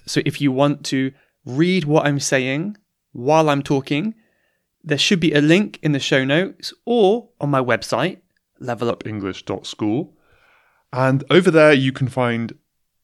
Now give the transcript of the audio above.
So if you want to read what I'm saying while I'm talking, there should be a link in the show notes or on my website, levelupenglish.school. And over there, you can find